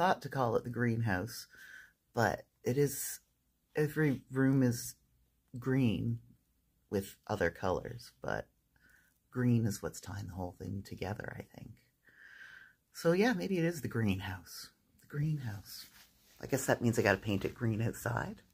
thought to call it the greenhouse, but it is every room is green with other colors, but green is what's tying the whole thing together, I think. So yeah, maybe it is the greenhouse. The greenhouse. I guess that means I gotta paint it green outside.